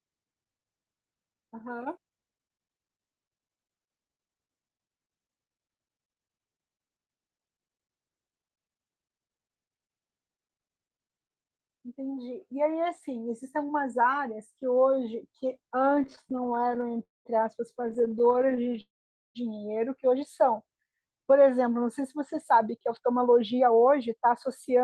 aham, entendi. E aí, assim, existem algumas áreas que hoje, que antes não eram, entre aspas, fazedoras de dinheiro, que hoje são. Por exemplo, não sei se você sabe que a oftalmologia hoje está associando